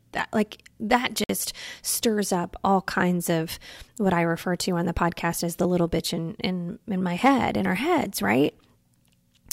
that like that just stirs up all kinds of what I refer to on the podcast as the little bitch in in in my head in our heads, right?